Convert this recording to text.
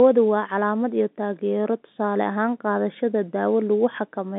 Daawadu waa calaamad iyo taageero; tusaale ahaan, qaadashada daawo lagu xakameeyo